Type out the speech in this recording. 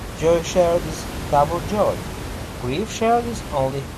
Joy shared is double joy; grief shared is only